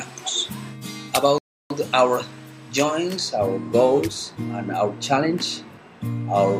campus about our joints, our goals, and our challenge, our